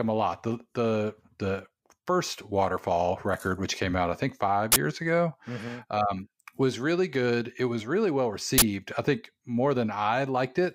them a lot. The the the first Waterfall record, which came out I think five years ago, mm-hmm. um, was really good. It was really well received. I think more than I liked it.